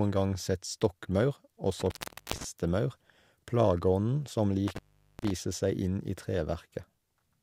noen gang sett stokkmaur, også hestemaur, plageånden som spise seg inn i treverket?